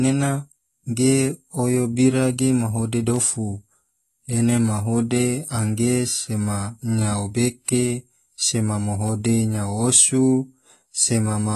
nena ge oyo bira ge mahode dofu ene ma hode angge sema nyao beke, sema mahode nyao osu, sema